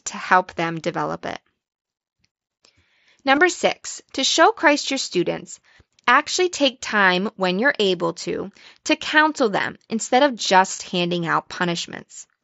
to help them develop it. Number six, to show Christ your students, actually take time when you're able to, to counsel them instead of just handing out punishments.